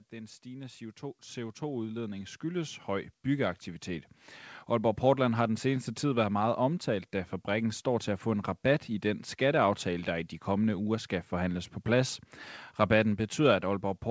at den stigende CO2-udledning skyldes høj byggeaktivitet. Aalborg Portland har den seneste tid været meget omtalt, da fabrikken står til at få en rabat i den skatteaftale, der i de kommende uger skal forhandles på plads. Rabatten betyder, at Aalborg